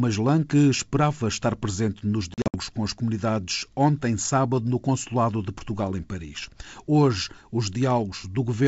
Magelan, que esperava estar presente nos diálogos com as comunidades ontem, sábado, no Consulado de Portugal em Paris. Hoje, os diálogos do governo